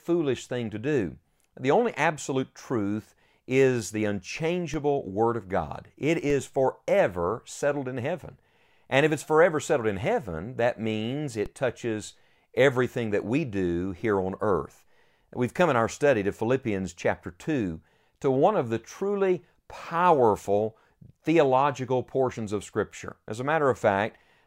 foolish thing to do. The only absolute truth is the unchangeable Word of God. It is forever settled in heaven. And if it's forever settled in heaven, that means it touches everything that we do here on earth. We've come in our study to Philippians chapter 2 to one of the truly powerful theological portions of Scripture. As a matter of fact,